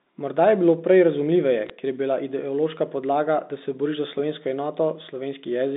Morda je bilo prej razumljiveje, ker je bila ideološka podlaga, da se boriš za slovensko enoto, slovenski jezik